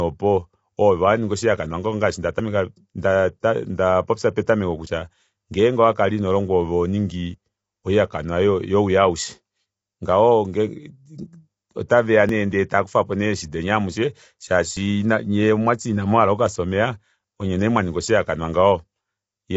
opo oove waningwa oshihakanwa ngaashi ndapopya petameko kutya ngenge owakala inolongwa oove honingi oihakanwa yowii aushe ngaho otaveya nee ndee takufapo nee eshi deni amushe shaashi nyee omwati ina muhala okukafya omeva onye nee mwaningwa oshihakanwa ngaho